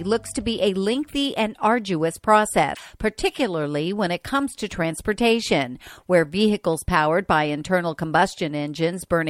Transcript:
looks to be a lengthy and arduous process, particularly when it comes to transportation, where vehicles powered by internal combustion engines burning